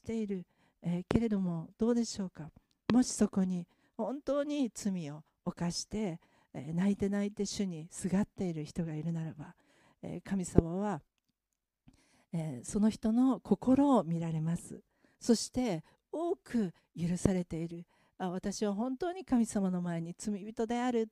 ている、えけれどもどうでしょうかもしそこに本当に罪を犯して、え泣いて泣いて主にすがっている人がいるならば、え神様は、えその人の心を見られますそして多く許されている私は本当に神様の前に罪人である